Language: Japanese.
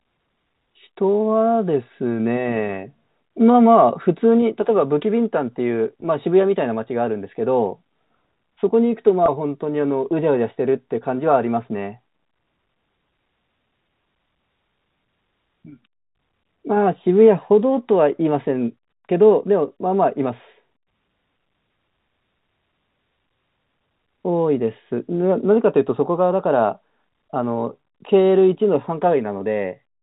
人はですね、まあまあ、普通に、例えばブキビンタンっていう、まあ渋谷みたいな街があるんですけど、そこに行くと、まあ本当にあの、うじゃうじゃしてるって感じはありますね。まあ渋谷ほどとは言いませんけど、でもまあまあいます。多いです。な、なぜかというと、そこがだから、あの、KL1 の繁華街なので、